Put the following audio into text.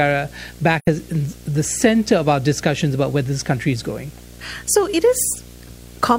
Nagara back as the center of our discussions about where this country is going. So it is